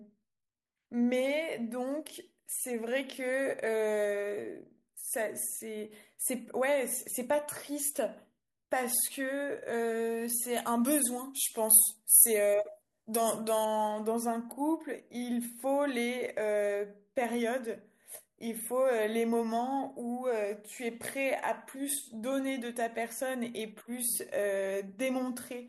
mais donc, c'est vrai que euh, ça, c'est, c'est, ouais, c'est c'est pas triste parce que euh, c'est un besoin, je pense. C'est euh, dans, dans, dans un couple, il faut les euh, périodes. Il faut euh, les moments où euh, tu es prêt à plus donner de ta personne et plus euh, démontrer